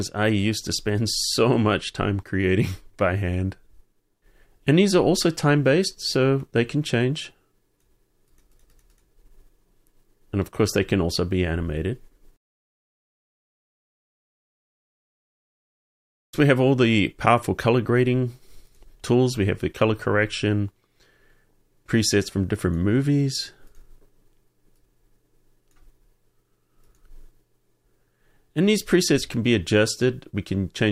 I used to spend so much time creating by hand. And these are also time-based, so they can change. And of course, they can also be animated. So we have all the powerful color grading tools. We have the color correction, presets from different movies. And these presets can be adjusted. We can change